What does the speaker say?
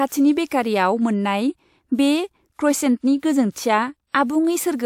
साखाथिनि बेकारीआव मोननाय बे क्रइसेन्टनि गोजोंथिया आबुङै